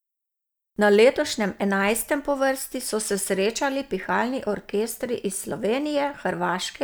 Na letošnjem, enajstem po vrsti, so se srečali pihalni orkestri iz Slovenije, Hrvaške